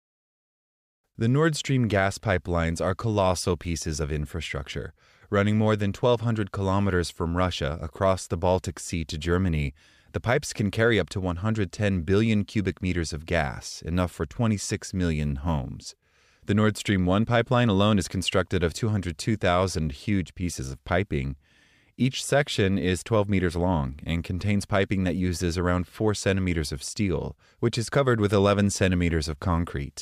The Nord Stream gas pipelines are colossal pieces of infrastructure, running more than 1,200 kilometers from Russia across the Baltic Sea to Germany. The pipes can carry up to 110 billion cubic meters of gas, enough for 26 million homes. The Nord Stream 1 pipeline alone is constructed of 202,000 huge pieces of piping. Each section is 12 meters long and contains piping that uses around 4 centimeters of steel, which is covered with 11 centimeters of concrete.